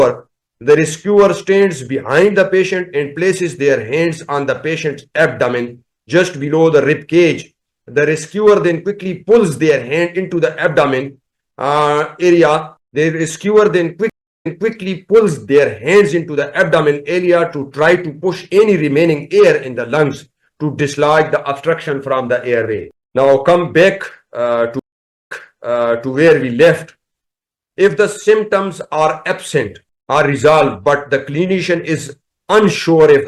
The rescuer stands behind the patient and places their hands on the patient's abdomen just below the rib cage. The rescuer then quickly pulls their hand into the abdomen uh, area. The rescuer then quickly pulls their hands into the abdomen area to try to push any remaining air in the lungs to dislodge the obstruction from the airway. Now come back uh, to where we left if the symptoms are absent, are resolved, but the clinician is unsure if